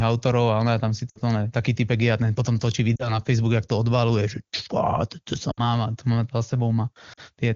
autorov a ona tam si toto, ne, taký typek ja ten potom točí videa Facebook, jak to odvaluje, že čo, to, to sa mám a to má, za sebou má tieto.